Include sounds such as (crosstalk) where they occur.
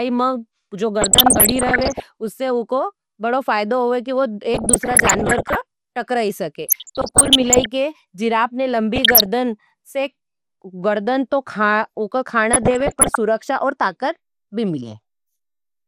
में जो गर्दन बड़ी रहे उससे उको बड़ो फायदों होवे कि वो एक दूसरा जानवर का टकराई सके। तो कुल मिलाई के जिरापने लंबी गर्दन से गर्दन तो (hesitation) उको खाना देवे पर सुरक्षा और ताकत भी मिले।